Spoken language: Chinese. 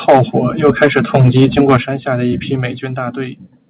炮火又开始痛击经过山下的一批美军大队。